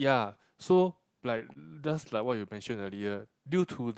ya so like just like what you mentioned earlier due to